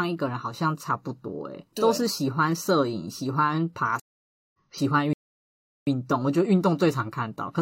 一个人好像差不多，诶都是喜欢摄影、喜欢爬喜欢运动。我觉得运动最常看到，可